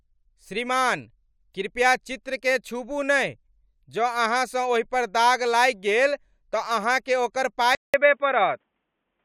श्रीमान, कृपया चित्रकेँ छूबू नहि! जँ अहाँसँ ओहिपर दाग लागि गेल तँ अहाँकेँ ओकर पाइ देबय पड़त।